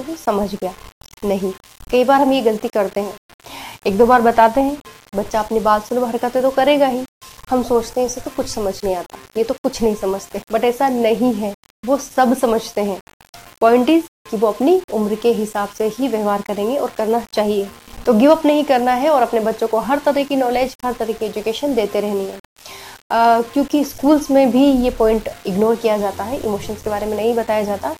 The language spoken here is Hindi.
वो समझ गया नहीं कई बार हम ये गलती करते हैं एक दो बार बताते हैं बच्चा अपनी बाल सुलभ हरकतें तो करेगा ही हम सोचते हैं इसे तो कुछ समझ नहीं आता ये तो कुछ नहीं समझते बट ऐसा नहीं है वो सब समझते हैं पॉइंट इज कि वो अपनी उम्र के हिसाब से ही व्यवहार करेंगे और करना चाहिए तो गिव अप नहीं करना है और अपने बच्चों को हर तरह की नॉलेज हर तरह की एजुकेशन देते रहनी है Uh, क्योंकि स्कूल्स में भी ये पॉइंट इग्नोर किया जाता है इमोशंस के बारे में नहीं बताया जाता